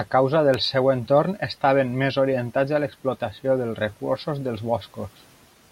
causa del seu entorn estaven més orientats a l'explotació dels recursos dels boscos.